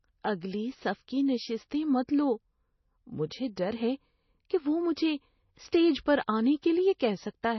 اگلی صف کی نشستیں مت لو۔ مجھے ڈر ہے کہ وہ مجھے اسٹیج پر آنے کے لیے کہہ سکتا